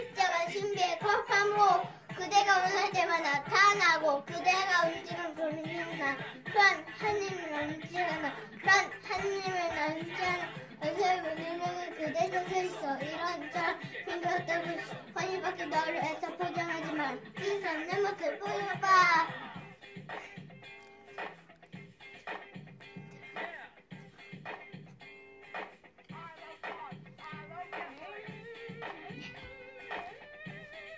하고 뭐 교대가 움직이는 그런 힘나 그런 하나님을 넘치하나 그런 하나님을 넘치하나 어서 그님은 그대 젖어 있어 이런 저런 생겼다고 허니밖에 너를 애써 포장하지만 그 삶의 모습 보여봐